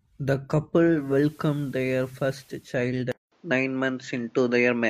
The couple welcomed their first child nine months into their